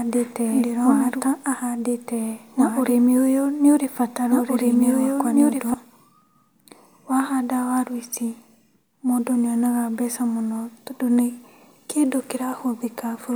ndĩrona ta ahandĩte waru na ũrĩmi ũyũ nĩ ũrĩ bata rũrĩrĩ-inĩ rwakwa nĩ ũndũ, wahanda waru ici mũndũ nĩonaga mbeca mũno tondũ nĩ kĩndũ kĩrahũthĩka